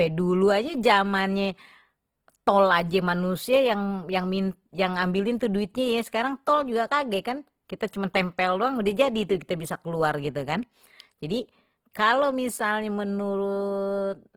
dulu aja zamannya tol aje manusie yang yang ambilin tuh duitnye ye sekarang tol juga kage kan kite cuma tempel doang udah jadi tuh kite bisa keluar gitu kan jadi kalau misalnya menurut